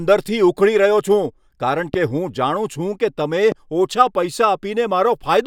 અંદરથી ઊકળી રહ્યો છું, કારણ કે હું જાણું છું કે તમે ઓછા પૈસા આપીને મારો ફાયદો